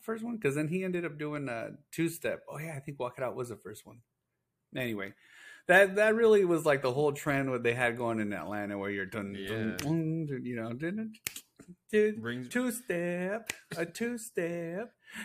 first one because then he ended up doing a two step. Oh yeah, I think walk it out was the first one. Anyway, that that really was like the whole trend what they had going in Atlanta where you're done, yeah. dun, dun, you know. Dun, brings, two step, a two step.